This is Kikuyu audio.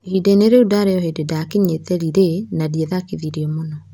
"Ihinda-inĩ rĩu ndaarĩ o hĩndĩ ndaakinyĩte Lilly na ndiathakithirio mũno.